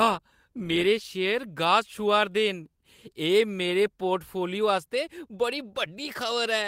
वाह्, मेरे शेयर गास छूहा 'रदे न! एह् मेरे पोर्टफोलियो आस्तै बड़ी बड्डी खबर ऐ।